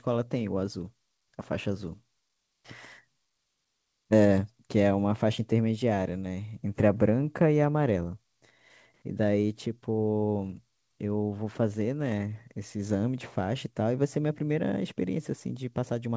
escola tem o azul. A faixa azul. Que é uma faixa intermediária, né? Entre a branca e a amarela. E daí, tipo, eu vou fazer, né, esse exame de faixa e tal, e vai ser minha primeira experiência, assim, de passar de uma